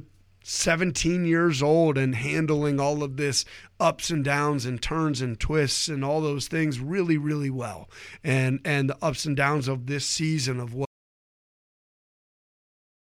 17 years old and handling all of this ups and downs and turns and twists and all those things really really well and and the ups and downs of this season of what